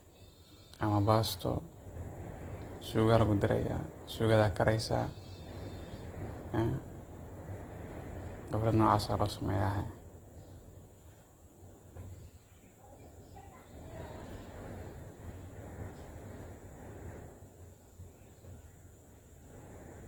ama baasto suuga ayaad ku dareysa, noocas ayaa loo sameeya.